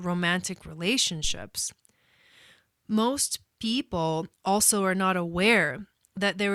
romantic relationships. Most people also are not aware that there